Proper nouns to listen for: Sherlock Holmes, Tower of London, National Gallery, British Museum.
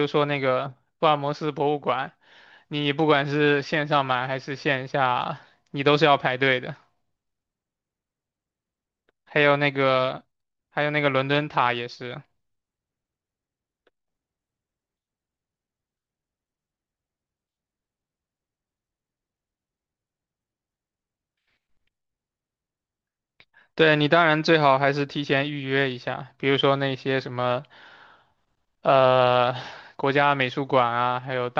如说那个福尔摩斯博物馆，你不管是线上买还是线下，你都是要排队的。还有那个，还有那个伦敦塔也是，对你当然最好还是提前预约一下，比如说那些什么呃国家美术馆啊，还有大